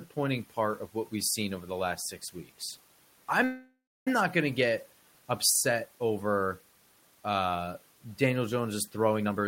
disappointing part of what we've seen over the last six weeks. I'm not going to get upset over uh, Daniel Jones's throwing numbers